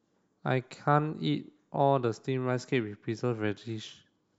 I can't eat all of Steamed Rice Cake with Preserved Radish